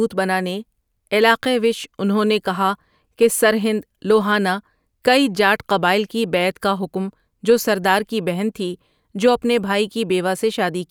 بنانے، علاقے وش انہوں نے کہا کہ سرہند لوہانہ کئی جاٹ قبائل کی بیعت کا حکم جو سردار کی بہن تھی جو اپنے بھائی کی بیوہ سے شادی